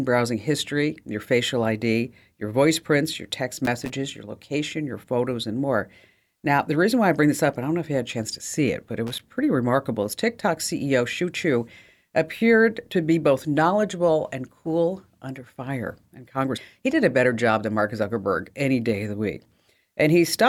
browsing history, your facial ID, your voice prints, your text messages, your location, your photos, and more. Now, the reason why I bring this up, I don't know if you had a chance to see it, but it was pretty remarkable. Is TikTok CEO Shou Chew appeared to be both knowledgeable and cool under fire in Congress. He did a better job than Mark Zuckerberg any day of the week. And he stuck